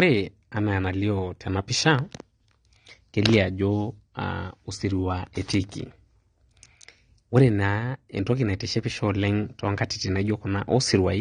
Ore enaa enalio tena pisha, kelio ajo osirua etiiki. Ore naa entoki naitishipisho oleng toonkatitin naijo kuna oosiruai